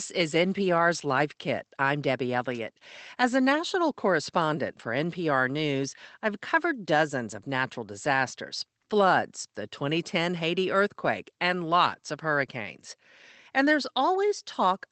is NPR's Life Kit. I'm Debbie Elliott. As a national correspondent for NPR News, I've covered dozens of natural disasters floods, the 2010 Haiti earthquake, and lots of hurricanes. And there's always talk